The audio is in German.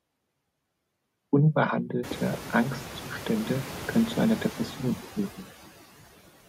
Unbehandelte Angstzustände können zu einer Depression führen.